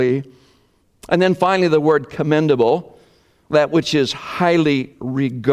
And then finally, the word commendable, that which is highly